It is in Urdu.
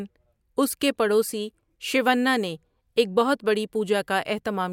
اس کے پڑوسی شِوَنّا نے ایک بہت بڑی پوجا کا اہتمام